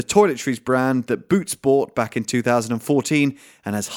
toiletries brand that Boots bought back in 2014 and has